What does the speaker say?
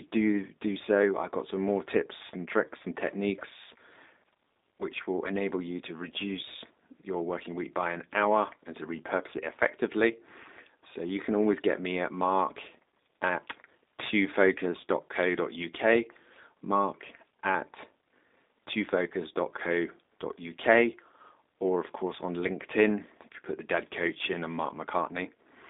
do do so. I've got some more tips and tricks and techniques which will enable you to reduce your working week by an hour and to repurpose it effectively. So you can always get me at mark at twofocus.co.uk, mark at twofocus.co.uk, or of course on LinkedIn, if you put the dad coach in and Mark McCartney.